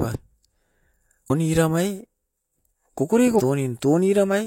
Kokoni ramae, kokore tounin, touni ramae